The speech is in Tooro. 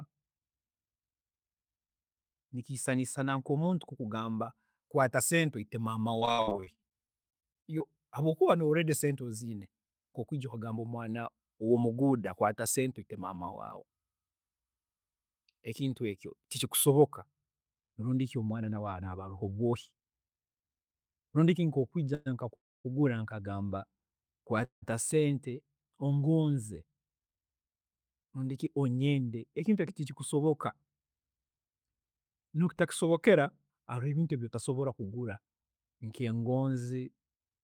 nikiisana isana nk'omuntu kugamba kwaata sente oyite maama waawe habwokuba iwe already oziine, okwiija okagamba omwaana w'omuguuda kwaata sente otite maama waawe ekintu ekyo tikikusoboka rundi ki omwaana nawe araaba aroho obwoohe, rundi ki nkoku nkwiija nkakugura nkagamba kwaata sente ongonze, rundi ki onyende, ekintu eki tikikusoboka, mbere kitakusobokera haroho ebintu ebi tutagura, nk'engoonzi,